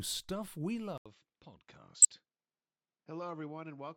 Stuff We Love podcast. Hello, everyone, and welcome